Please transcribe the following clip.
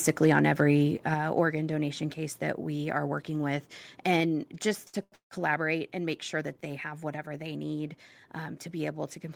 basically on every uh, organ donation case that we are working with, and just to collaborate and make sure that they have whatever they need um, to be able to complete